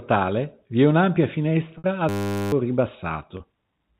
portale vi è un'ampia finestra ad ribassato.